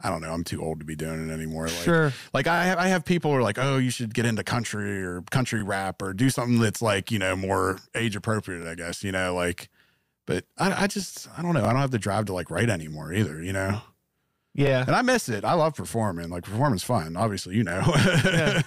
I don't know. I'm too old to be doing it anymore. Like, sure. Like I have, I have people who are like, oh, you should get into country or country rap or do something that's like you know more age appropriate. I guess you know like, but I, I just I don't know. I don't have the drive to like write anymore either. You know. Yeah. And I miss it. I love performing. Like performing's fun. Obviously, you know. yeah.